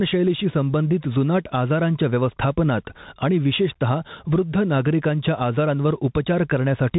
जीवनशैलीशी संबंधित जुनाट आजारांच्या व्यवस्थापनात आणि विशेषतहा वृद्ध नागरिकांच्या आजारांवर उपचार करण्यासाठी